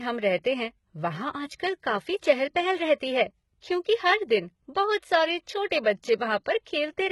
हम रहते हैं, वहाँ आजकल काफी चहल पहल रहती है क्योंकि हर दिन बहुत सारे छोटे बच्चे वहाँ पर खेलते